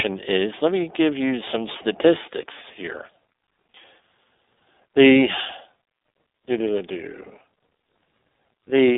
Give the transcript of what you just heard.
is let me give you some statistics here. The do do do the